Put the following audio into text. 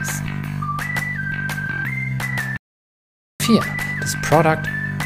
ist. vier: das Product